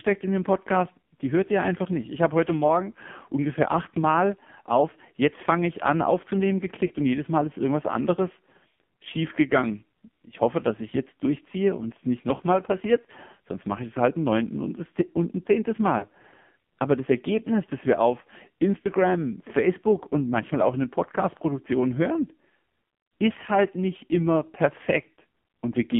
steckt in dem Podcast, die hört ihr einfach nicht. Ich habe heute Morgen ungefähr achtmal auf, jetzt fange ich an aufzunehmen, geklickt und jedes Mal ist irgendwas anderes schiefgegangen. Ich hoffe, dass ich jetzt durchziehe und es nicht nochmal passiert, sonst mache ich es halt ein neunten und, und ein zehntes Mal. Aber das Ergebnis, das wir auf Instagram, Facebook und manchmal auch in den Podcast-Produktionen hören, ist halt nicht immer perfekt. Und wir geben